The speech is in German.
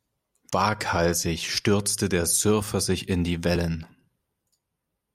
Waghalsig stürzte der Surfer sich in die Wellen.